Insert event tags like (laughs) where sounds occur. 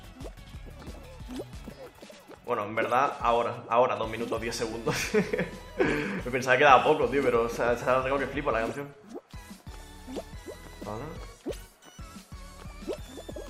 Bueno, en verdad, ahora, ahora, dos minutos 10 segundos (laughs) Me pensaba que era poco, tío, pero o se ha que flipo la canción Vale